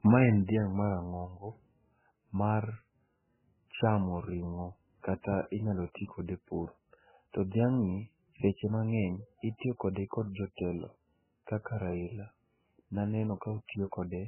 Ma en dhiang' marang'ongo mar chamo ring'o kata inyalo ti kode e pur. To dhiang'ni seche mang'eny itiyo kode kod jotelo, kaka Raila naneno ka otiyo kode